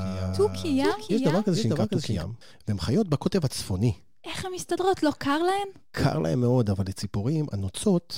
תוכיה. תוכיה? יש דבר כזה שנקרא תוכיה, והן חיות בקוטב הצפוני. איך הן מסתדרות? לא קר להן? קר להן מאוד, אבל לציפורים, הנוצות,